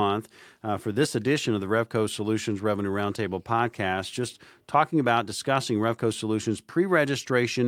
month uh, for this edition of the Revco Solutions Revenue Roundtable podcast, just talking about discussing Revco Solutions pre-registration